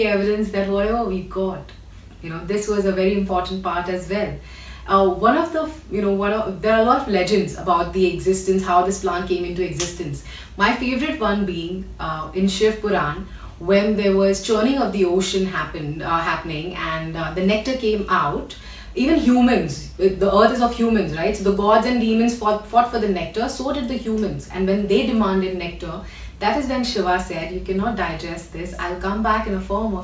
evidence that whatever we got, you know, this was a very important part as well. Uh, one of the, you know, one of, there are a lot of legends about the existence, how this plant came into existence. My favorite one being uh, in Shiv Puran, when there was churning of the ocean happened, uh, happening and uh, the nectar came out even humans, the earth is of humans, right? So the gods and demons fought, fought for the nectar, so did the humans. And when they demanded nectar, that is when Shiva said, You cannot digest this, I'll come back in a form of